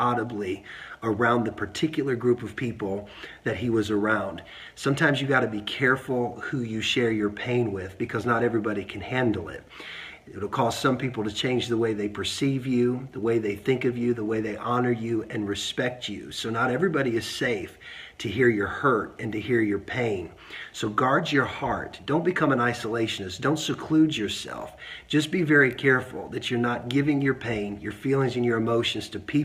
audibly around the particular group of people that he was around. Sometimes you got to be careful who you share your pain with because not everybody can handle it. It'll cause some people to change the way they perceive you, the way they think of you, the way they honor you and respect you. So, not everybody is safe to hear your hurt and to hear your pain. So, guard your heart. Don't become an isolationist. Don't seclude yourself. Just be very careful that you're not giving your pain, your feelings, and your emotions to